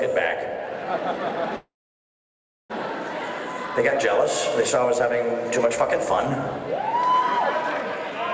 it back. They got jealous. They saw I was having too much fucking fun